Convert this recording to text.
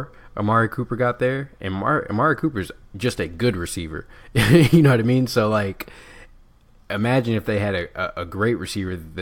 Amari Cooper got there. And Mar- Amari Cooper's just a good receiver. you know what I mean? So, like, imagine if they had a, a great receiver that,